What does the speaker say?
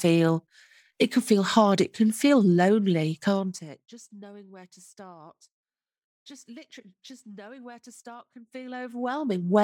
feel it can feel hard. It can feel lonely, can't it? Just knowing where to start, just literally, just knowing where to start can feel overwhelming. Where